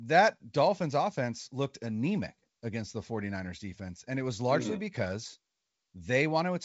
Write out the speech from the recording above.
that Dolphins offense looked anemic against the 49ers defense, and it was largely mm. because they want to